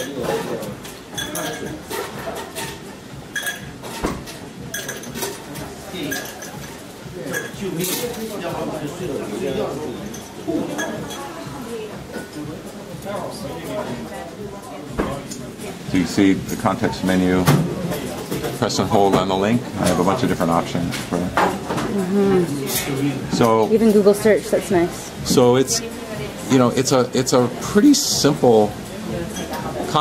So you see the context menu, press and hold on the link. I have a bunch of different options for mm -hmm. So even Google search, that's nice. So it's you know it's a it's a pretty simple